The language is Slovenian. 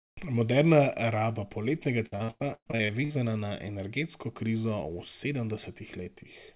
Moderna raba poletnega časa pa je vezana na energetsko krizo v sedemdesetih letih.